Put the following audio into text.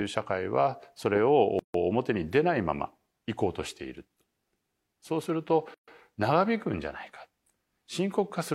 いう社会はそれを表に出ないまま行こうとしているそうすると長引くんじゃないか深刻化す